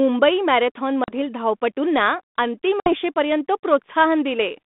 मुंबई मॅरेथॉनमधील धावपटूंना अंतिम रेषेपर्यंत प्रोत्साहन दिले.